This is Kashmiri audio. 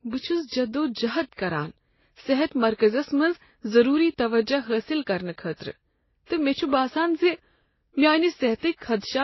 بہٕ چھس جدوجہد کران صحت مرکزس منٛز ضروری توجہ حٲصل کرنہٕ خٲطرٕ، تہٕ مےٚ چھ باسان ز میٛانہ صحتٕکۍ خدشات